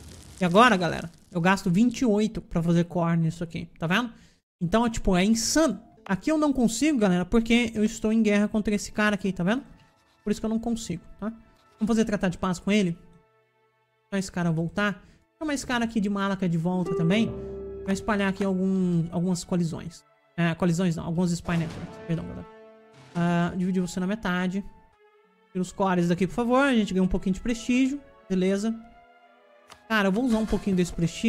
E agora, galera, eu gasto 28 pra fazer core nisso aqui. Tá vendo? Então, tipo, é insano. Aqui eu não consigo, galera, porque eu estou em guerra contra esse cara aqui, tá vendo? Por isso que eu não consigo, tá? Vamos fazer tratar de paz com ele? Só esse cara voltar. Chama esse cara aqui de Malaca é de volta também. Vai espalhar aqui algum, algumas colisões. É, colisões não, alguns spy networks. Perdão, galera. Ah, dividir você na metade. Tira os cores daqui, por favor. A gente ganha um pouquinho de prestígio. Beleza. Cara, eu vou usar um pouquinho desse prestígio.